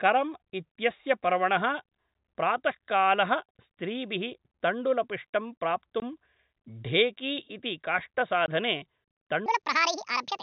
करम् इत्यस्य पर्वणः प्रातःकालः स्त्रीभिः तण्डुलपिष्टं प्राप्तुं ढेकी इति काष्ठसाधने तण्डुलप्रहारैः आरभ्यते।